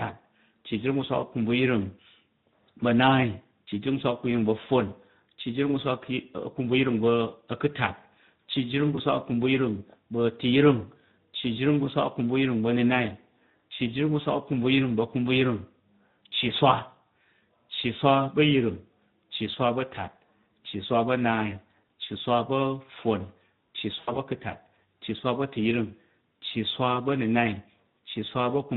a̱tat, cci jring bu̱ nswak a̱kunbuvyring ba̱i a̱naai, cci jring bu̱ nswak a̱kunbuvyring bu̱ a̱ffon, cci jring bu̱ nswak ki a̱kunbvuyring bu̱ a̱katat, cci jring nswak a̱kunbvuyring bu̱ a̱tuping, cci jring bu̱ nswak a̱kmbvuyrin bu̱ a̱nunal, cci jring bu̱ nswak a̱kumbvuyring bu̱ a̱kumbvuyring, cci swa, cci swa bu̱ a̱ying cci swa bu̱ a̱hwam cci swa bu̱ a̱tat cci swa bu̱ a̱nai cci swa ba̱ a̱pffon cci swa bu̱ a̱kutat cci swa bu̱ a̱tupung. cci swa ba̱ a̱nunai, cci swa bu̱